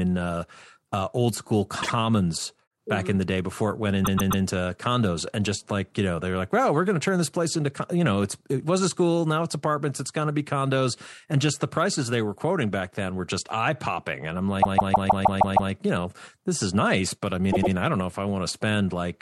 in uh, uh, old school commons back in mm-hmm. the day before it went into condos. And just like, you know, they were like, well, we're going to turn this place into, con-. you know, it's, it was a school. Now it's apartments. It's going to be condos. And just the prices they were quoting back then were just eye popping. And I'm like, you know, this is nice, but I mean, I don't know if I want to spend like,